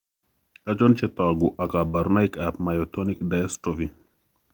Achon chetoogu ak kaborunoik ab Myotonic dyostrophy